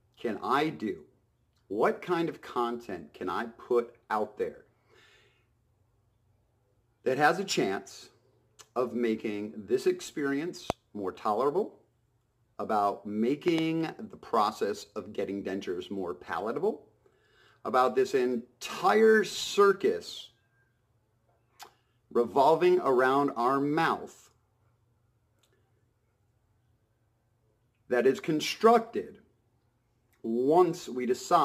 can I do? What kind of content can I put out there that has a chance of making this experience more tolerable, about making the process of getting dentures more palatable, about this entire circus revolving around our mouth that is constructed once we decide